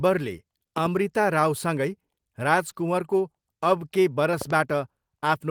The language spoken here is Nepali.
बब्बरले अमृता रावसँगै राज कुँवरको अब के बरसबाट आफ्नो